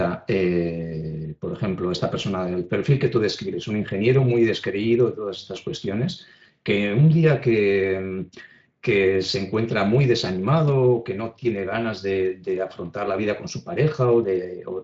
eh, por ejemplo, esta persona del perfil que tú describes, un ingeniero muy descreído de todas estas cuestiones, que un día que... mm, que se encuentra muy desanimado, que no tiene ganas de, de afrontar la vida con su pareja o de, o-